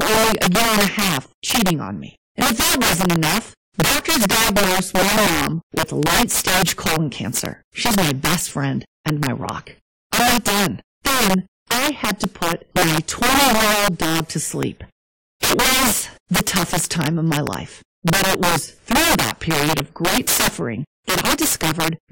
only a year and a half cheating on me. And if that wasn't enough, doctors diagnosed my mom with late stage colon cancer. She's my best friend and my rock. I'm not done. Then I had to put my 20 year old dog to sleep. It was the toughest time of my life, but it was through that period of great suffering that I discovered